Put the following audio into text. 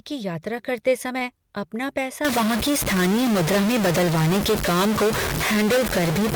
की यात्रा करते समय अपना पैसा वहाँ की स्थानीय मुद्रा में बदलवाने के काम को हैंडल कर भी पाऊंगा